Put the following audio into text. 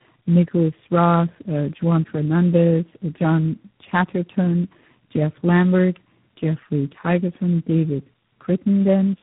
Nicholas Roth, uh, Juan Fernandez, uh, John Chatterton, Jeff Lambert, Jeffrey Thygeson, David Crittenden,